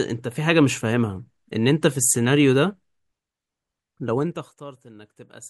انت في حاجة مش فاهمها ان انت في السيناريو ده لو انت اخترت انك تبقى